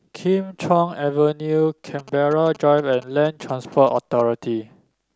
Kim Chuan Avenue Canberra Drive and Land Transport Authority